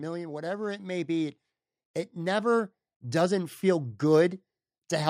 million, whatever it may be, it, never doesn't feel good to